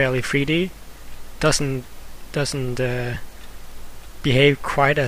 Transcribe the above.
fairly 3D doesn't doesn't uh, behave quite